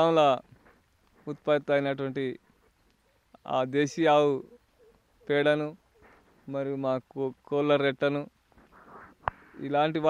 పొలంలో ఉత్పత్తి అయినటువంటి ఆ దేశీ ఆవు పేడను మరియు మా కోళ్ళ రెట్టను ఇలాంటి